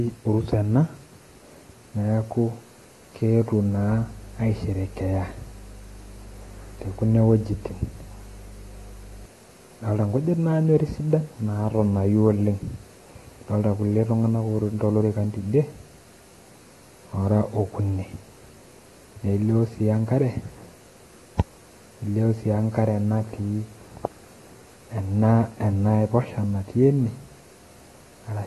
orusa ena, neeku keetuo naa aisherekea tekuna wojitin. Adolta nkujit nanyori sidan natonayu oleng. Adolta irkulie tung'anak otoni tolorikan tidie, ora okuni. Nelio si enkare, nelio si enkare natii enaiposha natii ene, arashu